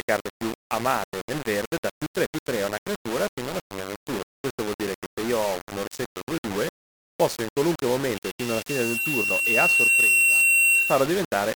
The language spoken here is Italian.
carte più amate nel verde da più 3 più 3 a una creatura fino alla fine del turno. Questo vuol dire che se io ho un orsetto 2-2, posso in qualunque momento e fino alla fine del turno e a sorpresa farlo diventare